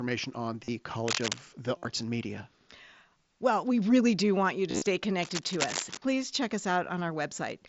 information on the College of the Arts and Media? Well, we really do want you to stay connected to us. Please check us out on our website,